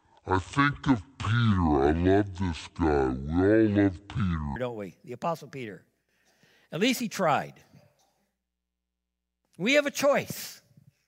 I think of Peter. I love this guy. We all love Peter, don't we? The Apostle Peter. At least he tried. We have a choice.